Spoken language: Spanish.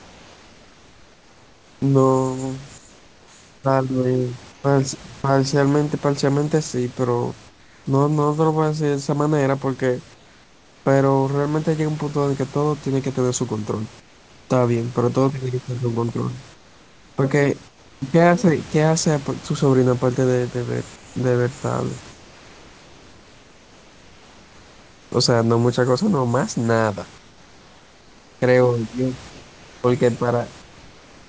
No, tal vez, parci- parcialmente, parcialmente sí, pero no, no te lo voy a decir de esa manera porque, pero realmente llega un punto en el que todo tiene que tener su control. Está bien, pero todo tiene que tener su control. Porque, ¿qué hace, qué hace ap- tu sobrina aparte de, de ver, de ver tablet? O sea, no muchas cosas, no más nada, creo yo. Porque para,